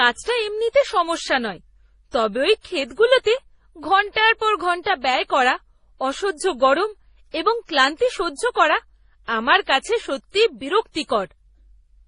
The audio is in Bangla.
কাজটা এমনিতে সমস্যা নয়, তবে ওই ক্ষেতগুলোতে ঘন্টার পর ঘন্টা ব্যয় করা, অসহ্য গরম এবং ক্লান্তি সহ্য করা, আমার কাছে সত্যিই বিরক্তিকর।